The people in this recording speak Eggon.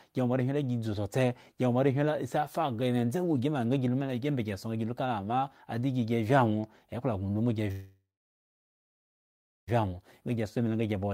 wo moare le gi dzu tso ste gi wo moarewhi le se afa aga wu ndzendze nga gi lu mele adiyi gi vye ao nga soo ami lo nga ba